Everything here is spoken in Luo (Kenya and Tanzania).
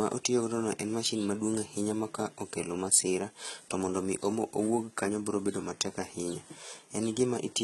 ma otiyo godo no en mashin maduong' ahinya ma kokelo masira to mondo mi owuog kanyo biro bedo matek ahinya. En gima itiyo